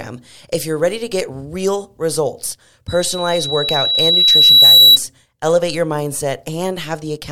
If you're ready to get real results, personalized workout and nutrition guidance, elevate your mindset, and have the